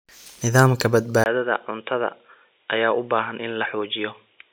Nidaamka badbaadada cuntada ayaa u baahan in la xoojiyo.